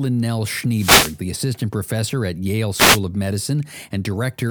Lynelle Schneeberg, the assistant professor at Yale School of Medicine and director